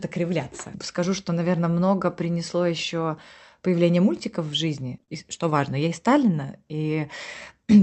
кривляться. Скажу, что, наверное, много принесло еще появление мультиков в жизни, и, что важно, я из Сталина, и